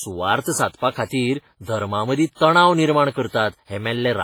सुवार्थ सादपा खातीर धर्मांमदीं तणाव निर्माण करतात हे मेल्ले